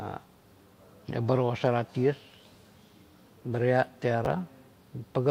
ebar ogosar ang ties. Ba "ha" teara pagap